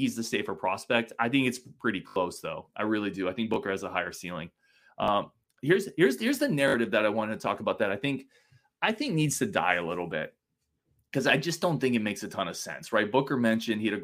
he's the safer prospect. I think it's pretty close though. I really do. I think Booker has a higher ceiling. Um, here's here's here's the narrative that I wanted to talk about that I think I think needs to die a little bit because I just don't think it makes a ton of sense, right? Booker mentioned he had a